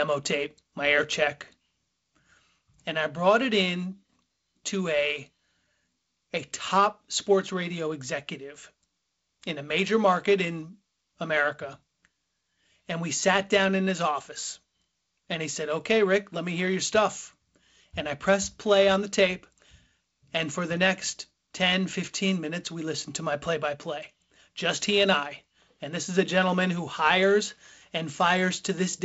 demo tape, my air check, and I brought it in to a a top sports radio executive in a major market in America. And we sat down in his office. And he said, "Okay, Rick, let me hear your stuff." And I pressed play on the tape, and for the next 10, 15 minutes we listened to my play-by-play. Just he and I and this is a gentleman who hires and fires to this